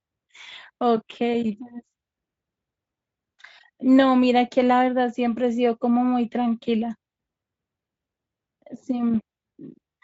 Ok. Entonces, No, mira que la verdad siempre he sido como muy tranquila. Sí.